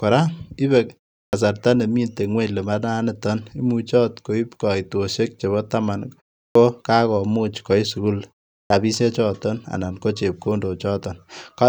kora ibe kasarta nemiten kweeny lipanaan nitoon imuche akoot koib kaitoshek chebo taman ko ka komuuch koit sugul rapisheek chotoon anan ko chepkondook chotoon